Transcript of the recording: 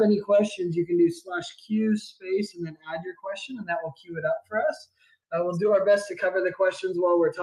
any questions, you can do slash Q space and then add your question, and that will queue it up for us. Uh, we'll do our best to cover the questions while we're